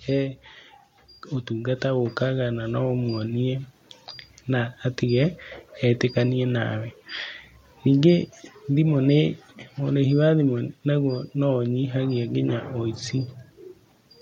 he ũtungata ũkaha na no ũmwonie atige, na etĩkanie nawe, ningĩ thimũ nĩ, ũrĩhi wa thimũ naguo no ũnyihagia wũici.